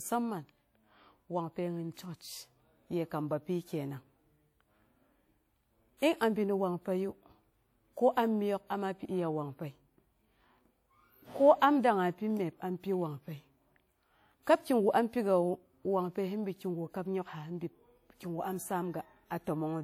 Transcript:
Musamman wanpəi gin churah, ye kam bapyi kenang. In a bi ni wang pəiya ko am miok, ama pi iya wangpəi, ko am dangnga pyi byeb, am pyi wangpəi, kab kigu am pigawu wangnəi sibi kigu am yoksa hi bi kigu am saamga a təmongngəbru.